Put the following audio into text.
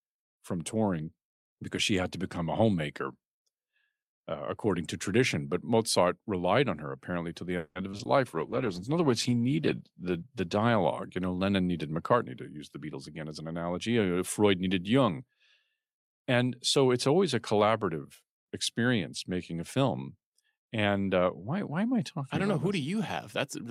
from touring, because she had to become a homemaker, uh, according to tradition. But Mozart relied on her apparently till the end of his life, wrote letters. In other words, he needed the, the dialogue. You know, Lennon needed McCartney to use the Beatles again as an analogy, uh, Freud needed Jung. And so it's always a collaborative experience making a film. And uh, why why am I talking? I don't know. Who do you have? That's